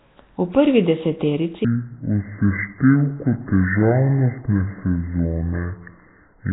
V prvi deseterici v seštevku težavnostne sezone